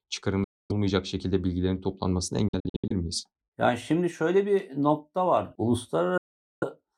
çıkarımıza olmayacak şekilde bilgilerin toplanmasını engelleyebilir miyiz? Yani şimdi şöyle bir nokta var. Uluslararası